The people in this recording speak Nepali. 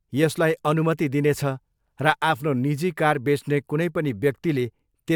यसलाई अनुमति दिनेछ र आफ्नो निजी कार बेच्ने कुनै पनि व्यक्तिले